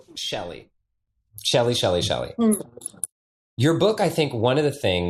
Shelley, Shelley, Shelley, Shelley. Mm-hmm. Your book, I think one of the things